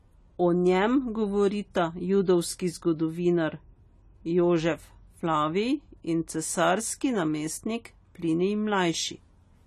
O njem govorita judovski zgodovinar Jožef Flavij in cesarski namestnik Plinij Mlajši.